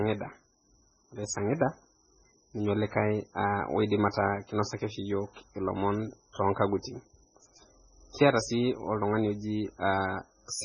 Sang'ida ore Sang'ida ninye olika aa oidim ataa keinosaki oshi iyiok too kaguti. Kiata sii oltung'ani oji